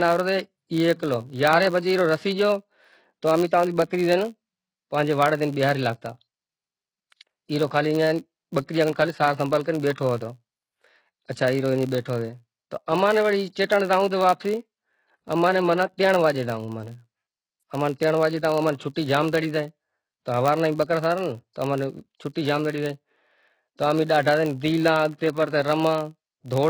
آورے ای ایکلو۔ یارہے بجے اینو رسیجو تو امی تان کھے بکری دیون پانجھے واڑے لئی بھیاری لاوتا۔ ای تو کھالی ای یئ ان بکری نی آگن ساھ سنبھال کری بیٹھو ہتو۔ اچھا ای ہیرو بیٹھو سے۔ اما نے وڑی چیٹن راو تہ واپسی امنے معنی تین واجے راو۔ انمنے ترن واجے راو اماری چھٹی جام پئڑی چھے تو ہوار نا ای بکرا سارن تو چھٹی جام پڑی سے، تو امے ڈاڈا ڈھیلا کے کیارے رماں دھوڑاں